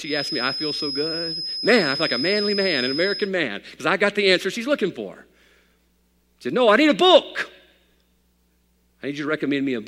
she asked me. I feel so good. Man, I feel like a manly man, an American man, because I got the answer she's looking for. She said, No, I need a book. I need you to recommend me a